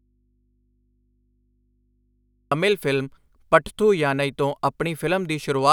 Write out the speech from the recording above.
Tamil film 'Pattathu Yaanai' ਤੋਂ ਆਪਣੀ film ਦੀ ਸ਼ੁਰੂਆਤ